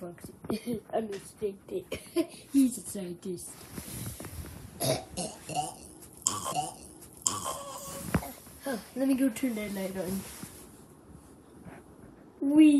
Foxy. I mistaked it. He's a scientist. oh, let me go turn that light on. Wee.